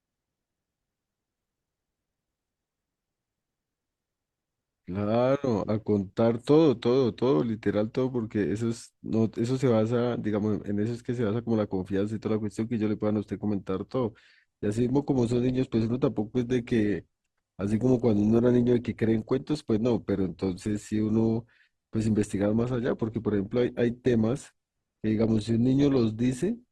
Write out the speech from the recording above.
Claro, a contar todo, todo, todo, literal todo, porque eso es, no, eso se basa, digamos, en eso es que se basa como la confianza y toda la cuestión que yo le puedan a usted comentar todo. Y así mismo como son niños, pues uno tampoco es de que, así como cuando uno era niño de que creen cuentos, pues no, pero entonces si uno, pues investigar más allá, porque por ejemplo hay, hay temas que, digamos, si un niño los dice